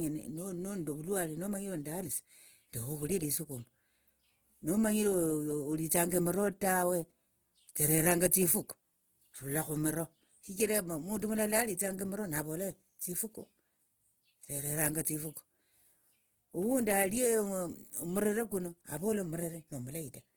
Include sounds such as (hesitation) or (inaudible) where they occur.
noli nolinde ovulwale nomanyire olinde ulcer lekha okhulia lisukuma nomanyire (hesitation) olitsanga emiro tawe tsireranga tsifuko rula khumiro shichira omundu mulala alitsanga emiro navola this thifuko reranga tsifuko funding alie omurere kuno avola omurere nomulayi ta